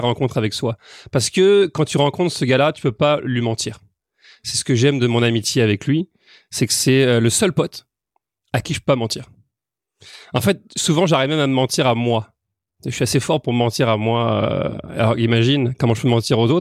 rencontre avec soi. Parce que quand tu rencontres ce gars-là, tu peux pas lui mentir. C'est ce que j'aime de mon amitié avec lui, c'est que c'est euh, le seul pote à qui je peux pas mentir. En fait, souvent, j'arrive même à me mentir à moi. Je suis assez fort pour mentir à moi. Euh, alors, imagine comment je peux mentir aux autres,